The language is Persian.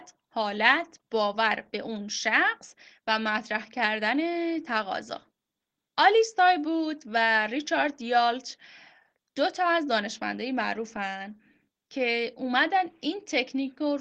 حالت باور به اون شخص و مطرح کردن تقاضا آلیس بود و ریچارد یالچ دو تا از دانشمندهای معروفن که اومدن این تکنیک رو